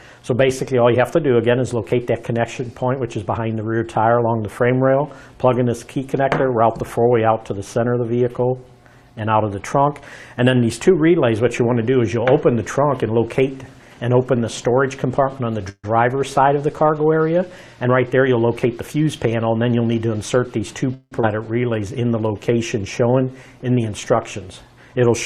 So basically all you have to do again is locate that connection point which is behind the rear tire along the frame rail, plug in this T-connector, route the four-way out to the center of the vehicle and out of the trunk. And then these two relays, what you want to do is you'll open the trunk and locate and open the storage compartment on the driver's side of the cargo area. And right there, you'll locate the fuse panel, and then you'll need to insert these two provided relays in the location shown in the instructions. It'll show